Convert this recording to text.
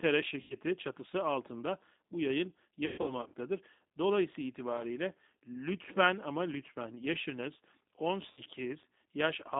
şirketi çatısı altında bu yayın yapılmaktadır. Dolayısıyla itibariyle lütfen ama lütfen yaşınız 18 yaş